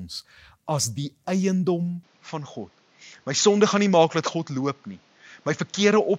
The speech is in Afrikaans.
ons as die eiendom van God. My sonde gaan nie maak dat God loop nie. My verkeerde